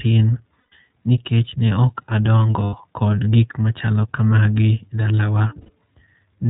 matin nikech ne ok adongo kod gi machal kamagi dalawa,